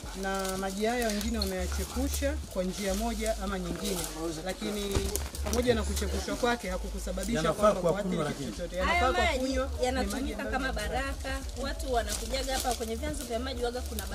na maji haya wengine wameyachepusha kwa njia moja ama nyingine, lakini pamoja na kuchepushwa kwake hakukusababisha kwamba kuathiri kitu chochote. Yanafaa kwa kunywa, yanatumika kama baraka. Watu wanakujaga hapa kwenye vyanzo vya maji, waga kuna